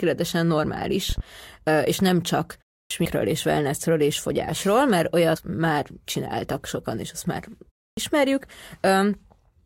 tökéletesen normális, és nem csak sminkről és wellnessről és fogyásról, mert olyat már csináltak sokan, és azt már ismerjük. Öm,